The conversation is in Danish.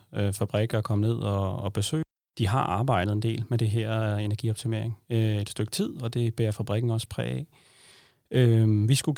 øh, fabrik at komme ned og, og besøge. De har arbejdet en del med det her energioptimering øh, et stykke tid, og det bærer fabrikken også præg af. Øh, vi skulle